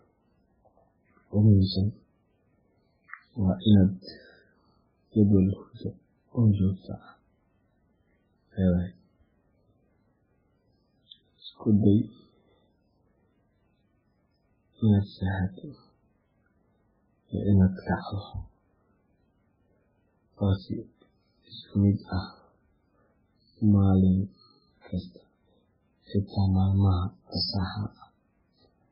ugu muhiimsan waa inaad jadwal hurdo oo joogto ah leedahay.